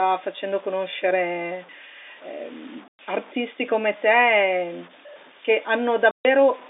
facendo conoscere eh, artisti come te che hanno davvero